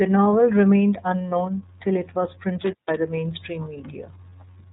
The novel remained unknown till it was printed the mainstream media.